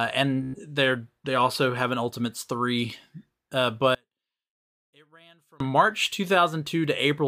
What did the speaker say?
and they're they also have an Ultimates Three, uh, but it ran from March 2002 to April